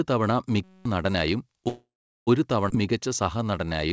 തവണ മികച്ച നടനായും ഒരു തവണ മികച്ച സഹനടനായും